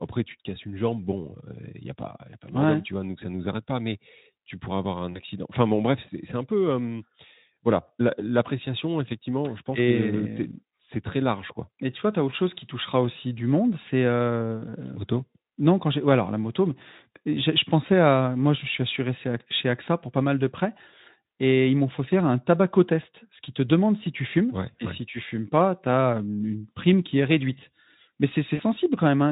après, tu te casses une jambe, bon, il n'y a pas, y a pas mal tu vois, que ça ne nous arrête pas, mais tu pourras avoir un accident. Enfin, bon, bref, c'est un peu. voilà, l'appréciation, effectivement, je pense que c'est très large, quoi. Et tu vois, tu as autre chose qui touchera aussi du monde, c'est... Euh... Moto Non, quand j'ai... ou alors, la moto, mais... je, pensais à... Moi, je suis assuré chez AXA pour pas mal de prêts, et ils m'ont fait faire un tabacotest, ce qui te demande si tu fumes, et si tu fumes pas, tu as une prime qui est réduite. Mais c'est sensible quand même, hein,